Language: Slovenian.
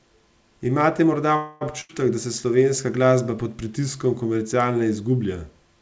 Imate morda občutek, da se slovenska glasba pod pritiskom komerciale izgublja?